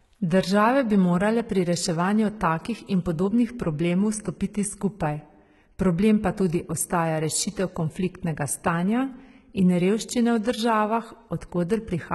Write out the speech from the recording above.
Države bi morale pri reševanju takih in podobnih problemov stopiti skupaj, problem pa tudi ostaja rešitev konfliktnega stanja in revščine v državah, od koder